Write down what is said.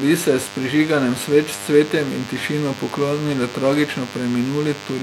ljudi se je s prižiganjem sveč, cvetjem in tišino poklonilo tragično preminuli